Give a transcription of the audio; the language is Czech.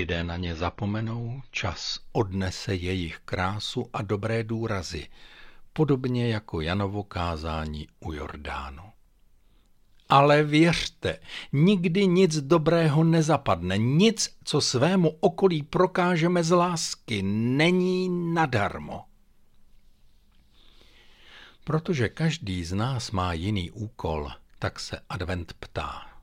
Lidé na ně zapomenou, čas odnese jejich krásu a dobré důrazy, podobně jako Janovo kázání u Jordánu. Ale věřte, nikdy nic dobrého nezapadne, nic, co svému okolí prokážeme z lásky, není nadarmo. Protože každý z nás má jiný úkol, tak se advent ptá.